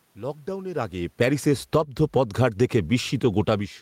লকডাউনের আগে প্যারিসের স্তব্ধ পথঘাট দেখে বিস্মিত গোটা বিশ্ব